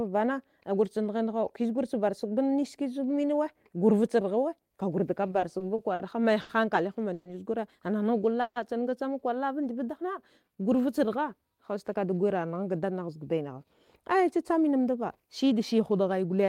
vana a gor, cha negh ngha kizgor cha barsge bage ni cha ske za mine we gurva che regha ka gure da ban gbage mai hankali manue zugeru an negh neghan gure la'a chine, nga thama kur la'a va ndiva wdahama qur vaha cha reqa haste, ka da gui rargh naga daɗ nagha zga baya ghnagha, ai cha chamin mmdava, ch giya da suya ha wde ghaya gule